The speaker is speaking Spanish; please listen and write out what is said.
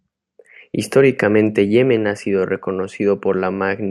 Históricamente, Yemen ha sido reconocido por la